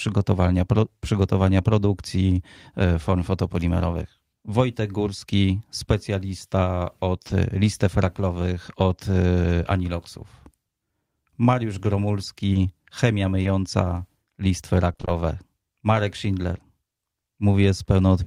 przygotowania, pro, przygotowania produkcji e, form fotopolimerowych. Wojtek Górski, specjalista od listew raklowych, od e, aniloksów. Mariusz Gromulski, chemia myjąca listwy raklowe. Marek Schindler, mówię z pełną